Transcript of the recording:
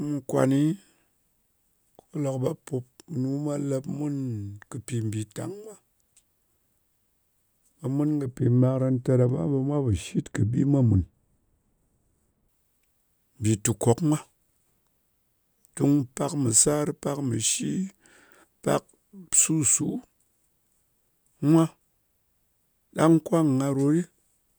kwani, kɨ lo ɓe punu mwa lep mun ka pì mbìtang mwa. Ɓe mun ka pì makaranta ɗa mwa, ɓe mwa pò shi kɨ bi mwa mùn. Mbì tukok mwa, kɨ pak mɨ sar, pak mɨ shi, pal su-su mwa. Ɗang kwang nga rot